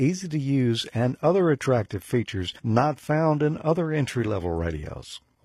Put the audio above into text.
easy to use and other attractive features not found in other entry level radios.